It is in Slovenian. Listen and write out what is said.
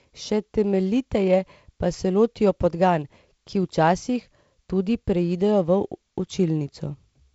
Še temeljiteje pa se lotijo podgan, ki včasih tudi pridejo v učilnico.